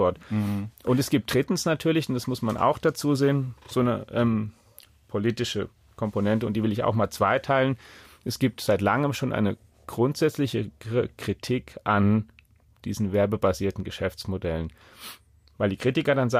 Mhm. Und es gibt drittens natürlich, und das muss man auch dazu sehen, so eine ähm, politische Komponente und die will ich auch mal zweiteilen. Es gibt seit langem schon eine grundsätzliche Kritik an diesen werbebasierten Geschäftsmodellen weil die Kritiker dann